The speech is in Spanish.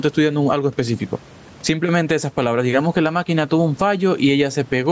te estoy dando un- algo específico. Simplemente esas palabras. Digamos que la máquina tuvo un fallo y ella se